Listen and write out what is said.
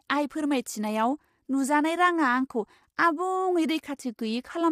आय फोरमायथियाव नुजानाय राङा आंखौ आबुङै रैखाथि गैयै खालामदों।